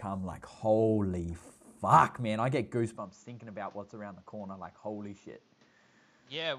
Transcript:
come. Like, holy fuck, man. I get goosebumps thinking about what's around the corner. Like, holy shit. Yeah,